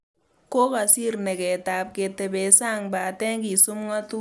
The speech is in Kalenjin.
Kokakosir negetab ketebe sang pate kisup ngatutik